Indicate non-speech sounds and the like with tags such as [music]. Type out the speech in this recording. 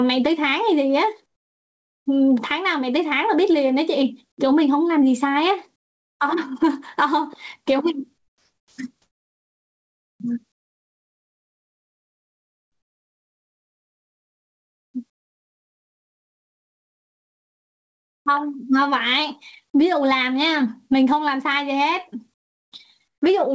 mày tới tháng hay gì á ừm, tháng nào mày tới tháng là biết liền đó chị kiểu mình không làm gì sai á ờ, [laughs] ờ, kiểu không không phải ví dụ làm nha mình không làm sai gì hết ví dụ